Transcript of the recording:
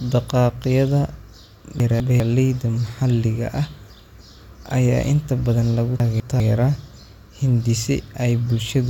Dhaqdhaqaaqyada beeralayda maxalliga ah ayaa inta badan lagu taageeraa hindise ay bulshadu